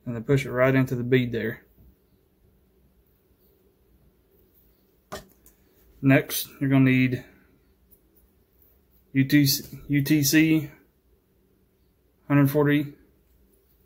And then push it right into the bead there. Next, you're going to need UTC, UTC 140